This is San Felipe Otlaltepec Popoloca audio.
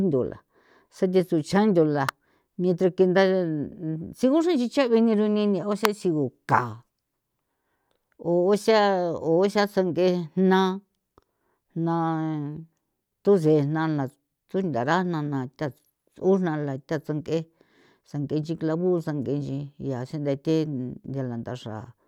nthola sathe tsjo chaa nchola mientra que ntha tsi u xraa ncheche be'e ne ro nene o setsigo ka o xa o xa tsange na those'e nala thontha rajna na tha unala tha sange sange inchi clavo sange inchi ya sinthate ya la ndaxra